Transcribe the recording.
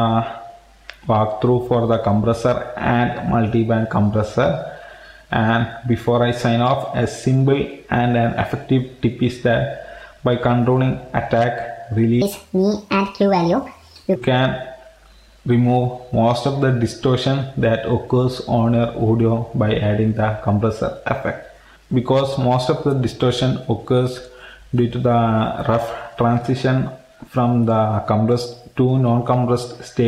the walkthrough for the compressor and multi-band compressor and before I sign off a simple and an effective tip is that by controlling attack release knee and Q value you can remove most of the distortion that occurs on your audio by adding the compressor effect because most of the distortion occurs due to the rough transition from the compressed to non-compressed